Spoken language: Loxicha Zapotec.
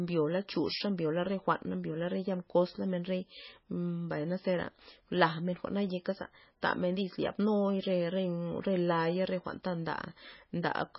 mbyola chuxa mbyola re jwa'na mbyola re kozla men rey, mbay na zera laj men jwa'na yekaza ta men dis lyab nuy re- re re la'ya re jwa'nta nda- nda